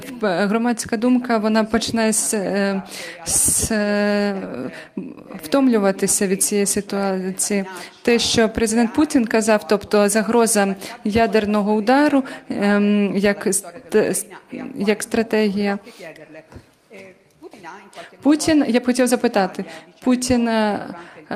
громадська думка вона почне з, з втомлюватися від цієї ситуації. Те, що президент Путін казав, тобто загроза ядерного удару, ем, як як стратегія. Путін, я б хотів запитати Путін.